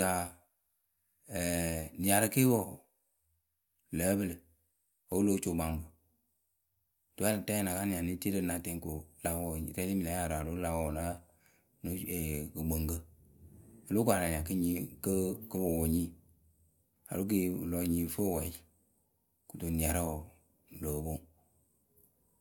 niarǝ ke wɔɔ lǝ́ǝ pɨlɨ wǝ́ lóo co wǝkpaŋkpǝ. Tuwe a la tɛŋ wǝ́ ŋ na ka nia lë dierǝ ŋ na tɛŋ ko wɔɔ, la wɔ enyipǝ rɛ lemi la nyarʊ alo la wɔ nɨ kɨkpǝŋkǝ. Olóo koru a nia kɨ pɨ wʊ nyi amaa alo kɨ pɨ lɔ nyi pɨ fɨ pɨ pwɛyɩ. Kɨto niarǝ wɔɔ, loo poŋ.